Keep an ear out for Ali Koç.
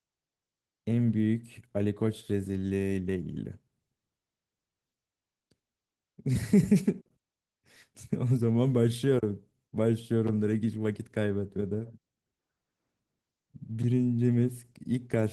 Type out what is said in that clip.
En büyük Ali Koç rezilliği ile ilgili. O zaman başlıyorum. Başlıyorum direkt hiç vakit kaybetmeden. Birincimiz ilk